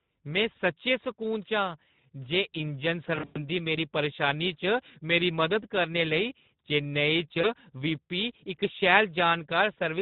में सच्चैं सकून च आं जे इंजन सरबंधी मेरी परेशानी च मेरी मदद करने लेई चेन्नई च वीपी, इक शैल जानकार सर्विस